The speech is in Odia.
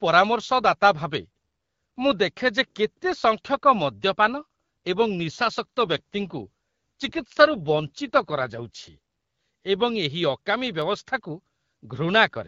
ପରାମର୍ଶଦାତା ଭାବେ, ମୁଁ ଦେଖେ ଯେ କେତେ ସଂଖ୍ୟକ ମଦ୍ୟପାନ ଏବଂ ନିଶାସକ୍ତ ବ୍ୟକ୍ତିଙ୍କୁ ଚିକିତ୍ସାରୁ ବଞ୍ଚିତ କରାଯାଉଛି ଏବଂ ଏହି ଅକାମୀ ବ୍ୟବସ୍ଥାକୁ ଘୃଣା କରେ।